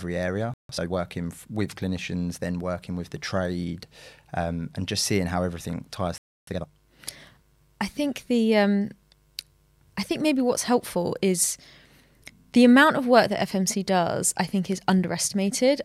every area. So working f- with clinicians, then working with the trade, um, and just seeing how everything ties together. I think the, um, I think maybe what's helpful is the amount of work that FMC does, I think, is underestimated.